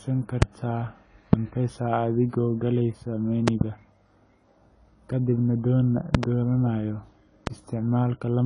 aragto biilkaaga. Waxa kale oo aad isticmaali kartaa App-ka KPLC Self-Service haddii aad rabto adeeg degdeg ah oo mobile-ka ah. Marka aad dooneyso inaad bixiso biilka, waxaad adeegsan kartaa M-Pesa adigoo galaya menu-ga Lipa na M-Pesa,” kadibna dooranaya Paybill. Isticmaal